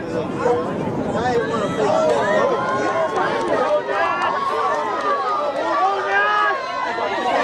to